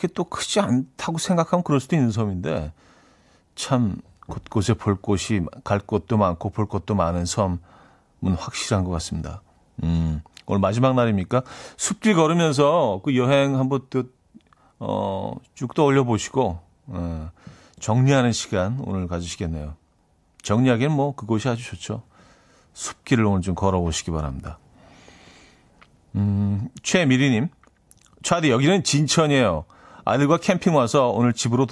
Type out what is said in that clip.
뭐 크지 않다고 생각하면 그럴 수도 있는 섬인데 참 곳곳에 볼 곳이 갈 곳도 많고 볼 곳도 많은 섬은 확실한 것 같습니다. 음, 오늘 마지막 날입니까? 숲길 걸으면서 그 여행 한번 또, 어, 쭉 떠올려 보시고, 어, 정리하는 시간 오늘 가지시겠네요. 정리하기엔 뭐 그곳이 아주 좋죠. 숲길을 오늘 좀 걸어보시기 바랍니다. 음, 최미리님. 차디, 여기는 진천이에요. 아들과 캠핑 와서 오늘 집으로